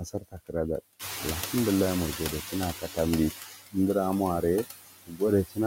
nandar ta kara dar allahamdullahi mur gudechin a tambi umdura a mo are mur goddechim